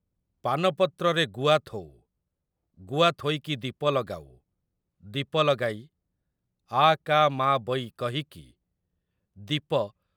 ପାନପତ୍ରରେ ଗୁଆ ଥୋଉ, ଗୁଆ ଥୋଇକି ଦୀପ ଲଗାଉ, ଦୀପ ଲଗାଇ 'ଆ କା ମା ବୈ' କହିକି ଦୀପ